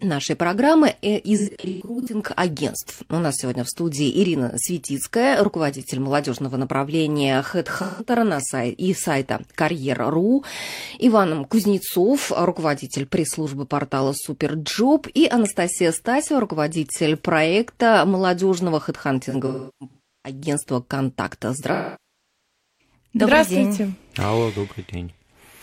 нашей программы э, из рекрутинг-агентств. У нас сегодня в студии Ирина Светицкая, руководитель молодежного направления HeadHunter на сай- и сайта Карьера.ру, Иван Кузнецов, руководитель пресс-службы портала Суперджоп и Анастасия Стасева, руководитель проекта молодежного хедхантинговой компании агентства «Контакта». Здравствуйте, Добрый Здравствуйте. День. Алло, добрый день.